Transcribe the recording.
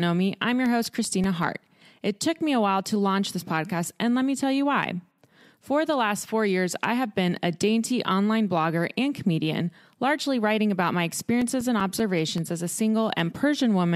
know me, I'm your host, Christina Hart. It took me a while to launch this podcast, and let me tell you why. For the last four years, I have been a dainty online blogger and comedian, largely writing about my experiences and observations as a single and Persian woman